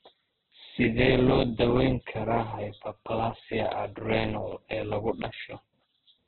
Sidee loo daweyn karaa hyperplasia adrenal ee lagu dhasho?